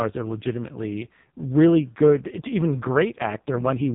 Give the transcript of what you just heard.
is a legitimately really good, even great actor when he